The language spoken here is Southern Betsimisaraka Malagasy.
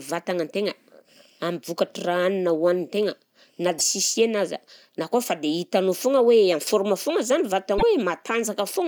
vatagnan-tegna amin'ny vokatra raha hanina hohanin-tegna na dia sisy hena aza, na koa fa dia hitanao foana hoe en forme foagna zany vatagnao e, matanjaka foagna